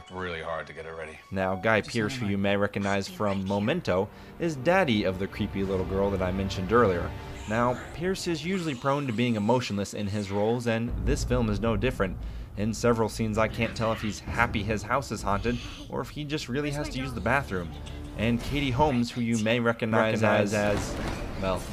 really hard to get her ready. Now, Guy Pearce, who you may recognize from Memento, is daddy of the creepy little girl that I mentioned earlier. Now, Pearce is usually prone to being emotionless in his roles, and this film is no different. In several scenes, I can't tell if he's happy his house is haunted or if he just really has to use the bathroom. And Katie Holmes, who you may recognize as well,